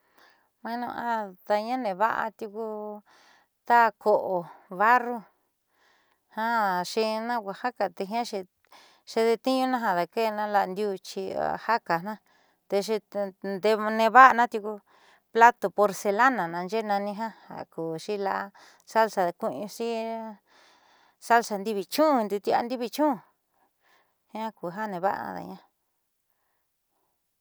Bueno ada'aña neeva'a tiuku ta ko'o barru ja xe'enna oaxaca te jiaa xe'edetniiñuna ja daake'ena la'a ndiuchi ja ka'ajna tee neeva'ana tiuku plato porcelana naanxe'e nani ja jaku'unxi salsa ndiivichun ndiuutia'a ndivichun jiaa kuja neeva'a ada'aña.